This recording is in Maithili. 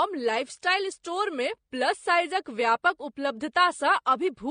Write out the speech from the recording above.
हम लाइफस्टाइल स्टोरमे प्लस साइजक व्यापक उपलब्धतासँ अभिभूत